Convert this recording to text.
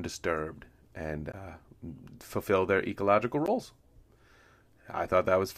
undisturbed and uh, fulfill their ecological roles. I thought that was